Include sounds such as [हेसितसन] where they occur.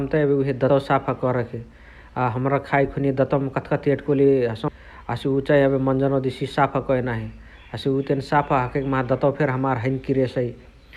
एबे उहे दतवा साफा करके । [हेसितसन] हमरा खाइ खुनिया दतवमा कथी कथी एट्कोले हसहुन । हसे उअ चाइ मन्जनवा देसिय साफा कइ नाही । हसे उअ तेने साफ हखइक माहा दतवा फेर हमार हैने किरेसइ ।